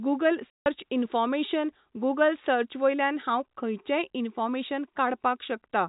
Google search information Google सर्चवयल्यान हांव खंयचेय इनफोमेशन काडपाक शकता